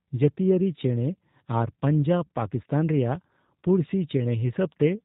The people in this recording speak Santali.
ᱡᱟᱹᱛᱤᱭᱟᱹᱨᱤ ᱪᱮᱸᱬᱮ ᱟᱨ ᱯᱟᱧᱡᱟᱵ (ᱯᱟᱠᱤᱥᱛᱟᱱ) ᱨᱟᱭᱟᱜ ᱯᱩᱲᱥᱤ ᱪᱮᱸᱬᱮ ᱦᱤᱥᱟᱹᱵᱛᱮ